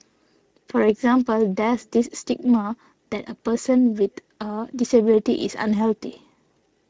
for example there's this stigma that a person with a disability is unhealthy